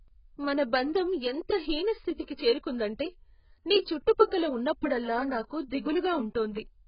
మన బంధం ఎంత హీన స్థితికి చేరుకుందంటే, నీ చుట్టుపక్కల ఉన్నప్పుడల్లా నాకు దిగులుగా ఉంటోంది.